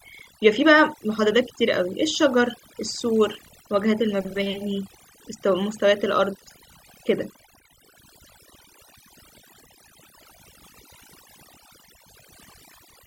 بيبقى في بقى محددات كتير قوي الشجر السور واجهات المباني استو- مستويات الارض كده